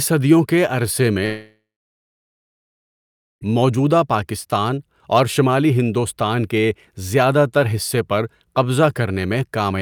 صدیوں کے عرصے میں، موجودہ پاکستان اور شمالی ہندوستان کے زیادہ تر حصے پر قبضہ کرنے میں کامیاب